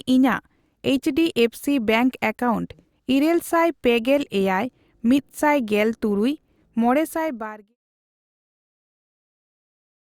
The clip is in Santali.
ᱤᱧᱟᱜ H D F C bank account ᱤᱨᱟᱹᱞ ᱥᱟᱭ ᱯᱮᱜᱮᱞ ᱮᱭᱟᱭ, ᱢᱤᱛᱥᱟᱭ ᱜᱮᱞ ᱛᱩᱨᱩᱭ ,ᱢᱚᱲᱮᱥᱟᱭ ᱵᱟᱨᱜᱮᱞ ᱵᱟᱨ ,ᱢᱤᱛᱥᱟᱭ ᱜᱮᱞᱛᱩᱨᱩᱭ